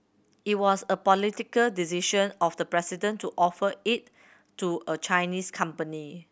it was a political decision of the president to offer it to a Chinese company